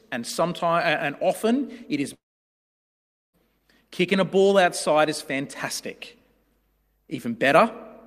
and sometimes and often it is Kicking a ball outside is fantastic. Even better,